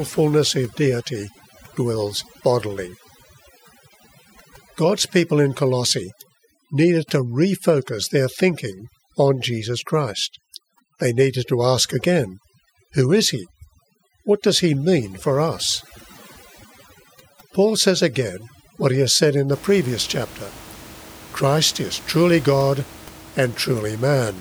fullness of deity dwells bodily. God's people in Colossae needed to refocus their thinking on Jesus Christ. They needed to ask again, who is he? What does he mean for us? Paul says again what he has said in the previous chapter. Christ is truly God and truly man.